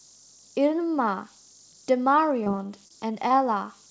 Ilma Demarion and Ella